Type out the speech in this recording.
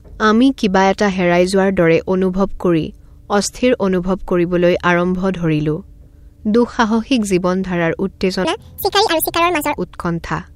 আমি কিবা এটা হেৰাই যোৱাৰ দৰে অনুভৱ কৰি অস্থিৰ অনুভৱ কৰিবলৈ আৰম্ভ ধৰিলোঁ দুঃসাহসিক জীৱনধাৰাৰ উত্তেজনা চিকাৰী আৰু চিকাৰৰ মাজৰ উৎকণ্ঠা